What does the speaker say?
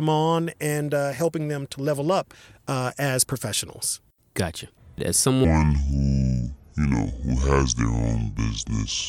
on and uh, helping them to level up uh, as professionals. Gotcha. As someone who you know who has their own business,